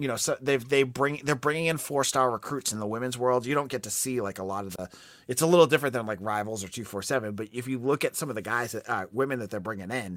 you know, so they they bring they're bringing in four star recruits in the women's world. You don't get to see like a lot of the. It's a little different than like rivals or two four seven, but if you look at some of the guys that uh, women that they're bringing in,